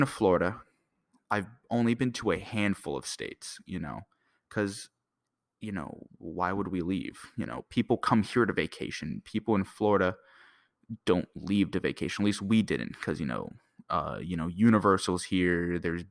in Florida. I've only been to a handful of states, you know, because, you know, why would we leave? You know, people come here to vacation. People in Florida don't leave to vacation. At least we didn't, because, you know, uh, you know, Universal's here. There's